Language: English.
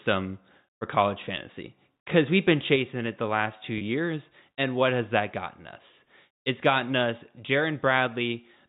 system for college fantasy. Because we've been chasing it the last two years, and what has that gotten us? It's gotten us Jerand Bradley,